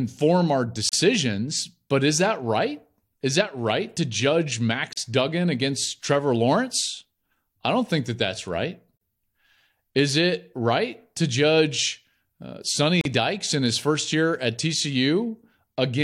inform our decisions, but is that right? Is that right to judge Max Duggan against Trevor Lawrence? I don't think that that's right. Is it right to judge uh, Sonny Dykes in his first year at TCU